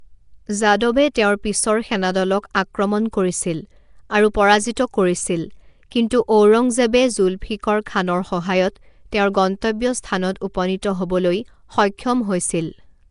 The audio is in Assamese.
যাদৱে তেওঁৰ পিছৰ সেনাদলক আক্ৰমণ কৰিছিল আৰু পৰাজিত কৰিছিল, কিন্তু ঔৰংজেবে জুলফিকৰ খানৰ সহায়ত তেওঁৰ গন্তব্যস্থানত উপনীত হ'বলৈ সক্ষম হৈছিল।